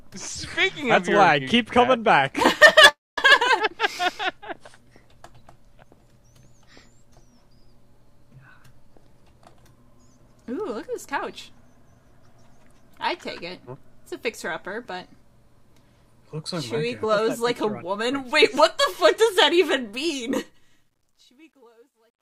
Speaking of That's why I keep coming back. Ooh, look at this couch. I'd take it. It's a fixer-upper, but... Looks like Chewy glows like a woman. Wait, what the fuck does that even mean? Chewy glows like a